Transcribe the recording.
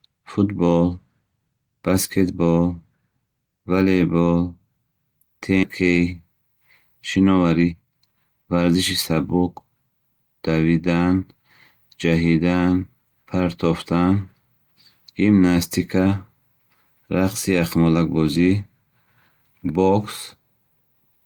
футбол, баскетбол, валейбол, теннис, хаккей, шиноварӣ, варзиши сабук, давидан, ҷаҳидан, партофтан, гимнастика, рақси яхмолакбозӣ, бокс